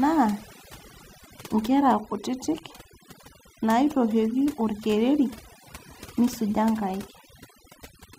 naa nkera kutitik naitooshoki orkereri misuja nkaek